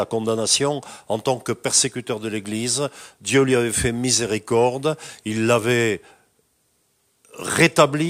condamnation en tant que persécuteur de l'Église. Dieu lui avait fait miséricorde, il l'avait rétabli